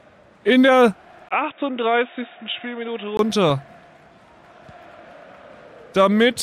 in der 38. Spielminute runter, damit